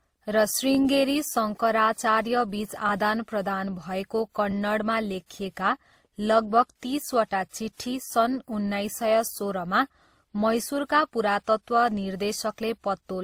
र शृङ्गेरी शङ्कराचार्यबिच आदानप्रदान भएको कन्नडमा लेखिएका लगभग तिसवटा चिट्ठी सन् उन्नाइस सय सोह्रमा मैसुरका पुरातत्त्व निर्देशकले पत्तो